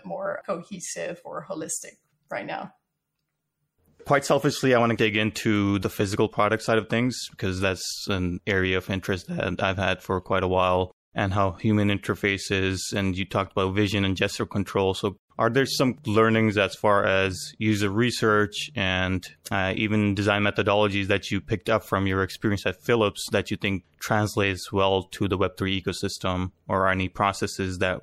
more cohesive or holistic right now quite selfishly, I want to dig into the physical product side of things because that's an area of interest that I've had for quite a while and how human interfaces and you talked about vision and gesture control. So, are there some learnings as far as user research and uh, even design methodologies that you picked up from your experience at Philips that you think translates well to the Web3 ecosystem or any processes that